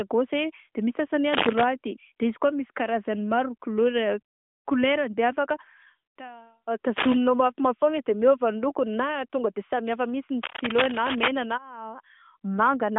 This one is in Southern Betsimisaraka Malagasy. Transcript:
à gauche de misy sasany à droity de izy koa misy karazany maro ny kol- koleragny de afaka ta- tazominao mafimafy foagna izy de miova ny lokony na tonga de samihafa mihisiny ny stylo na mena na manga